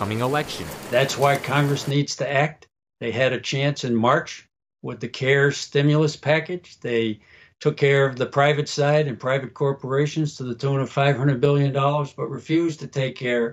election. That's why Congress needs to act. They had a chance in March with the CARE stimulus package. They took care of the private side and private corporations to the tune of $500 billion, but refused to take care